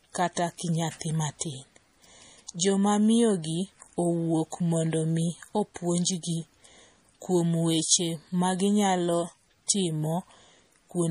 kata ki nyathi matin. Joma miyo gi owuok mondo mi opuonjgi kuom weche ma ginyalo timo kuonde